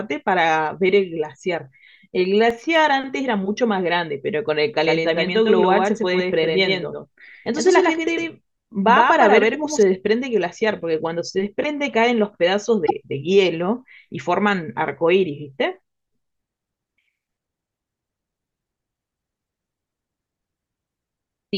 para ver el glaciar. El glaciar antes era mucho más grande, pero con el calentamiento global se fue desprendiendo. Entonces la gente Va para ver cómo se desprende el glaciar, porque cuando se desprende caen los pedazos de, de hielo y forman arcoíris, ¿viste?